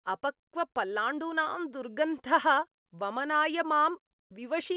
अपक्वपलाण्डूनां दुर्गन्धः वमनाय मां